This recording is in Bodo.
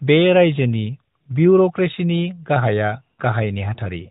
बे रायजोनि बिउर'क्रेसिनि गाहाया गाहाय नेहाथारि।